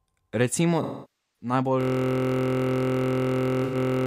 Recimo najbolj